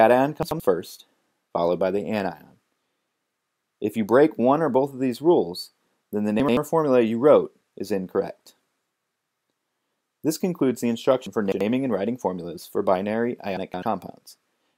cation comes first, followed by the anion. If you break one or both of these rules, then the name or formula you wrote is incorrect. This concludes the instruction for naming and writing formulas for binary ionic compounds.